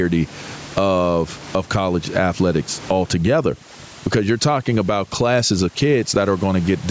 of of college athletics altogether because you're talking about classes of kids that are going to get